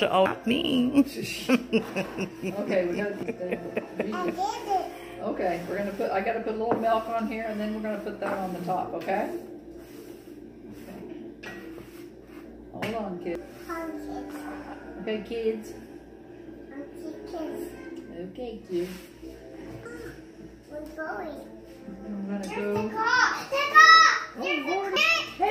always not me. okay, we got to this damn. I did it. Okay, we're going to put, I got to put a little milk on here, and then we're going to put that on the top, okay? Hold on, kids. Hold on, kids. Okay, kids. Okay, kids. Okay, kids. We're going. I'm gonna There's go. The car. Oh, the car. Oh, There's Lordy. The car.